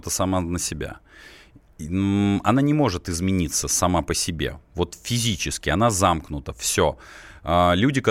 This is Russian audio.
сама на себя она не может измениться сама по себе. Вот физически она замкнута, все. А, люди,